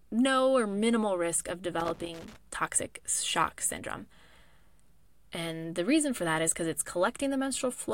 no or minimal risk of developing toxic shock syndrome. And the reason for that is because it's collecting the menstrual